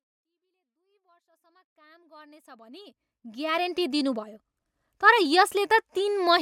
टिभीले दुई वर्षसम्म काम गर्नेछ भनी ग्यारेन्टी दिनुभयो तर यसले त तिन